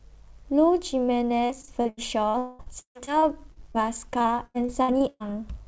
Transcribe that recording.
Low Jimenez Felicia Santha Bhaskar and Sunny Ang